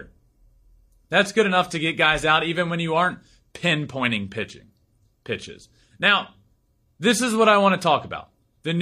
That's good enough to get guys out even when you aren't pinpointing pitching pitches. Now, this is what I want to talk about. The New